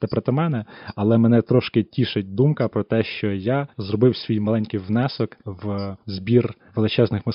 проти мене, але мене трошки тішить думка про те, що я зробив свій маленький внесок в збір величезних